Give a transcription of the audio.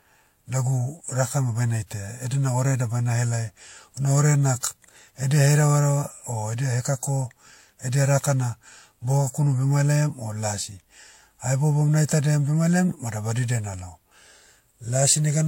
Lagu raka ma baina itaia, edena orea da baina helai, una orea na k- edia hereva hereva, o edia hekako, edia raka na, bogakunu bemailaiam o lasi. Ahebouboum naitadiam bemailaim, vada badidia nalao. Lasi neganai,